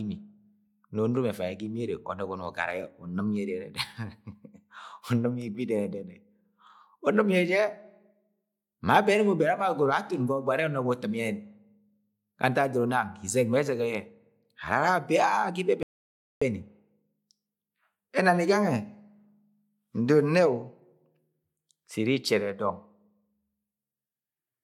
imi, no onurom efa ye ga imi ere onẹgwa unong ugara yẹ unɨm yẹ dẹnẹnẹ unɨm yẹigbit dẹnẹnẹ unɨm yẹ jẹ ma abeni mọ ubeni ama agọro aja aton ga ọgba arẹ ọnẹgwa utɨm ye ni ga ntak adoro nang izẹk mẹ ẹzẹgẹ yẹ ara ara abe a aga ibẹbẹni ẹnani gamgẹ ndod nne- o sẹ iri ichẹrẹ dọng,